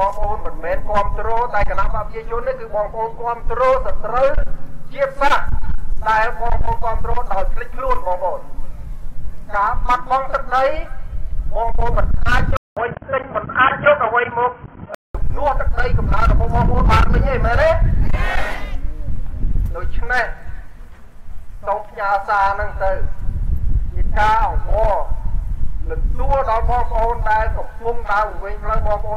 ងប្អូនមិនមែនគ្រប់គ្រងតែគណៈបព្វជិជននេះគឺបងប្អូនគ្រប់គ្រងសត្រូវជាតិសាសន៍ដែលបងប្អូនគ្រប់គ្រងដោយភ្លេចខ្លួនបងប្អូនការបាត់បង់ទឹកដីបងប្អូនមិនអាចយកអ្វីទិញមិនអាចយកអ្វីមកជំនួសទឹកដីកម្ដៅរបស់បងប្អូនបានវិញទេមែនទេដូច្នេះសូមផ្ញើសារហ្នឹងទៅជាការអង្វរលទួដល់បងប្អូនដែលកំពុងដើរវិញផ្លូវបងប្អូ